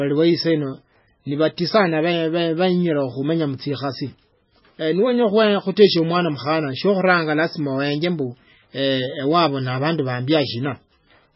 baluo saino ni batii sanabenya khuikhala muchikhari no wenya khutesia mkhana mkhasi shio khuranga lazima uenge ewabwe ne abandu baambiashina